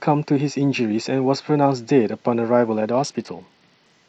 succumbed to his injuries and was pronounced dead upon arrival at the hospital